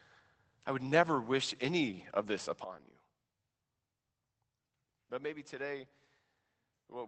I would never wish any of this upon you. But maybe today, what we talk